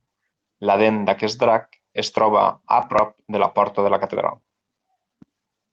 la dent d'aquest drac es troba a prop de la porta de la catedral.